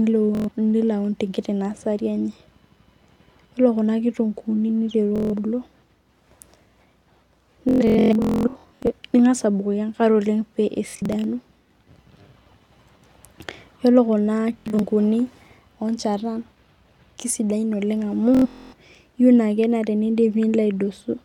nilo aun tenkiti nursery enye. Iyiolo kuna kitunkuni niteru abulu naa tenebulu ing'as abukoki enkare oleng' peyie esidanu. Iyiolo kuna kitunkunii oo nchatan kisidain oleng' amu iun ake ore pidip nilo aidosu.